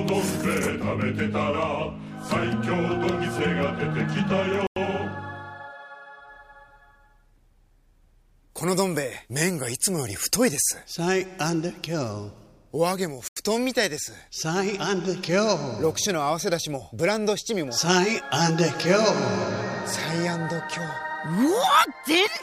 兵衛食べてたら最強丼店が出てきたよこのどん兵衛麺がいつもより太いです最お揚げも布団みたいです最6種の合わせだしもブランド七味も最安で今日最安で今日うわ全然違う